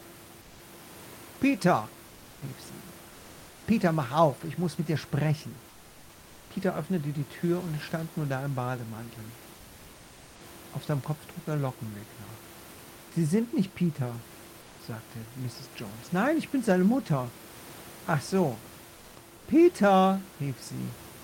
Peter, rief sie. Peter, mach auf, ich muss mit dir sprechen. Peter öffnete die Tür und stand nur da im Bademantel. Auf seinem Kopf trug er Lockenwickler. Sie sind nicht Peter, sagte Mrs. Jones. Nein, ich bin seine Mutter. Ach so. Peter, rief sie.